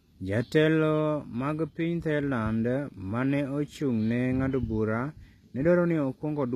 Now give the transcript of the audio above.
Jotelo mag piny Thailand ma ne ochung’ ne ng’ado bura ne dwaro ni okwongo